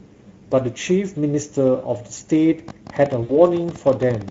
but the chief minister of the state had a warning for them